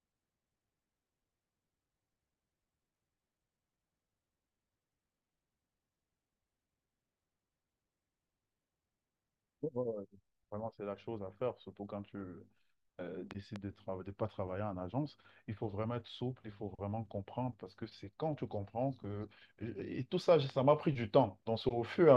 Ouais, ouais, Vraiment, c'est la chose à faire, surtout quand tu, euh, décide de trava- pas travailler en agence, il faut vraiment être souple, il faut vraiment comprendre, parce que c'est quand tu comprends que... Et et tout ça, ça m'a pris du temps. Donc, c'est au fur et à